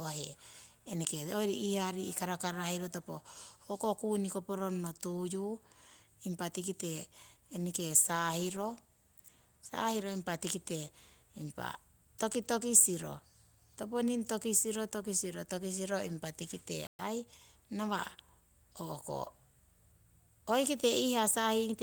he. Hoyori iihaa rii' topo karakara hiro hokoh kuni topo koporongno tuyu impa tikite eneke sahiro, sahiro impa tikite impa tokitokisiro toponing tokisiro tokisiro impa tikite aii nawa' o'ko hoikite iihaa sahngite